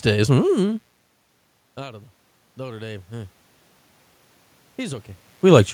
days. Mm-hmm. I don't know. Notre Dame. Eh. He's okay. We like